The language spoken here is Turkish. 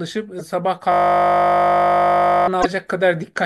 çalışıp sabah kalacak kadar